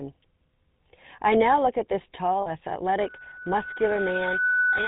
I now look at this tall, athletic, muscular man, and